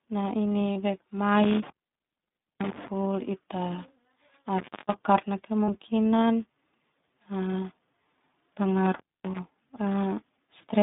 mai rangkul ita karna pengaruh stres